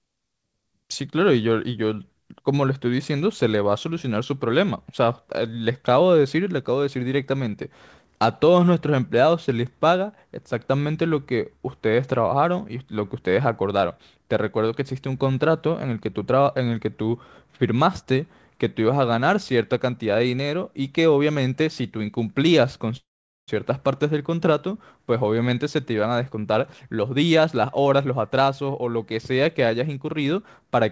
Sí, claro, y yo, y yo, como le estoy diciendo, se le va a solucionar su problema. O sea, eh, les acabo de decir, le acabo de decir directamente, a todos nuestros empleados se les paga exactamente lo que ustedes trabajaron y lo que ustedes acordaron. Te recuerdo que existe un contrato en el que tú traba- en el que tú firmaste que tú ibas a ganar cierta cantidad de dinero y que obviamente si tú incumplías con ciertas partes del contrato, pues obviamente se te iban a descontar los días, las horas, los atrasos o lo que sea que hayas incurrido para